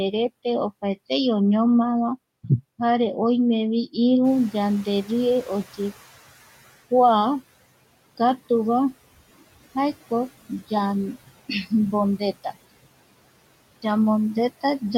nderete opaetei oñomava jare oime vi iru yanderie oye (pausa)kua katuva jaeko yan bondeta. Yamondeta